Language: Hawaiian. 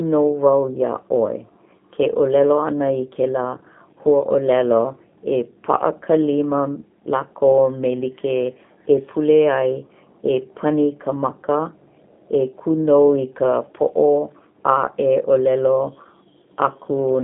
kūnou wau iaʻoe" ke ʻōlelo ana i kēlā huaʻōlelo e paʻa ka lima lākou me like e pule ʻai, pani i ka maka, e kūnou i ka poʻo, a e ʻōlelo aku